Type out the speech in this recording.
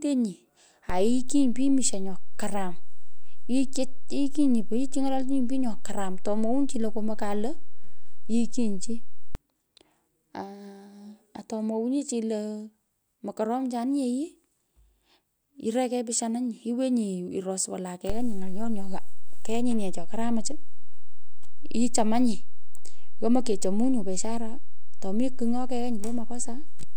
mitenyi, ayighchinyi, pich misho nyo karam, yigheh. yighchinyi, pich iny’olchini pich nyo karam, tomwounyi chi lo komokan lo yighchinyi chi, aa atomwounyi, chi lo mokoromchanin ye yii, meketishananyi, iwenyi, ires walai keanyi, ng’olyan nyo ghaa, mokeanyi, nye cho karamach, ichamanyi," yomo kechomu nyu biashara tomi kigh nyo keanyi, le makosa,